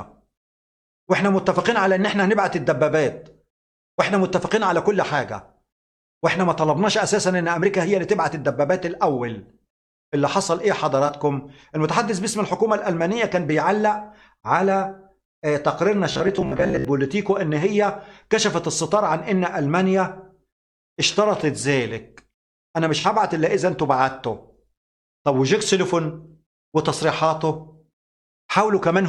واحنا متفقين على ان احنا هنبعت الدبابات واحنا متفقين على كل حاجة واحنا ما طلبناش اساسا ان امريكا هي اللي تبعت الدبابات الاول اللي حصل ايه حضراتكم المتحدث باسم الحكومة الألمانية كان بيعلق على آه، تقرير نشرته مجلة بوليتيكو ان هي كشفت الستار عن ان ألمانيا اشترطت ذلك انا مش هبعت الا اذا انتوا بعتوا طب وجيك سيليفون وتصريحاته حاولوا كمان